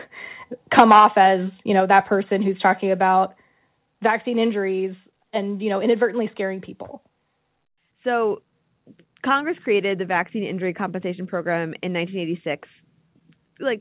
come off as, you know, that person who's talking about vaccine injuries and you know inadvertently scaring people. So Congress created the Vaccine Injury Compensation Program in 1986. Like